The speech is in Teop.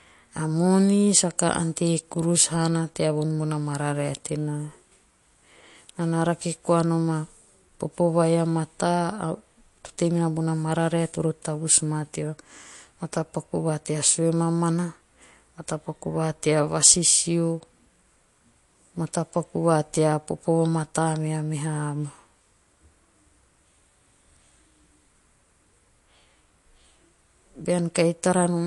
a moni saka ante haana tea von bona mararae tenaa. Naa rake koa nom a popo vai a mataa. to ei minana bona mararae toro tavus maa tea matapaku va tea sue mamani. matapaku va tea vasisio. matapaku va tea popo va mataa mea meha aba. Bean kahi tara